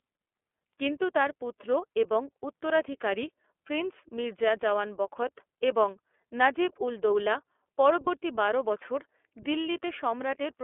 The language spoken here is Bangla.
কিন্তু তার পুত্র এবং উত্তরাধিকারী প্রিন্স মির্জা জওয়ান বখত এবং নাজিব উল দৌলা পরবর্তী বারো বছর দিল্লিতে সম্রাটের